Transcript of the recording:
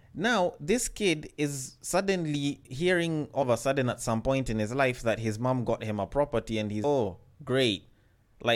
now this kid is suddenly hearing all of a sudden at some point in his life that his mom got him a property and he's "Oh, great.